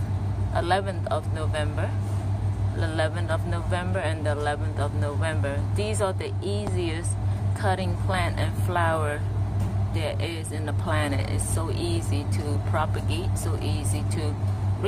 11th of November 11th of November and the 11th of November these are the easiest cutting plant and flower there is in the planet it's so easy to propagate so easy to